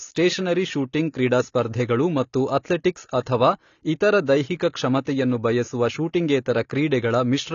stationery shooting ಕ್ರೀಡಾ ಸ್ಪರ್ಧೆಗಳು ಮತ್ತು ಅಥ್ಲೆಟಿಕ್ಸ್ ಅಥವಾ ಇತರ ದೈಹಿಕ ಕ್ಷಮತೆಯನ್ನು ಬಯಸುವ ಶೂಟಿಂಗೇತರ ಕ್ರೀಡೆಗಳ ಮಿಶ್ರ